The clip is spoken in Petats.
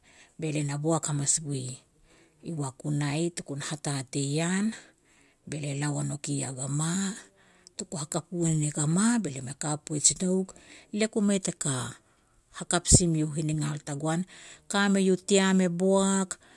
be lia na boak hamas gui Wakunai tuk na hatatei an, be lia la ua nouk i Iagama. Tuk hakap uan i Iagama, be lia me ka poij i nouk. Lia ku mei taka hakap si miu hiningal tagoan. Ka mei u tiam e boak,